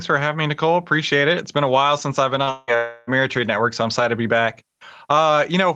for having me, Nicole. Appreciate it. It's been a while since I've been on uh, Ameritrade network, so I'm excited to be back. Uh, you know,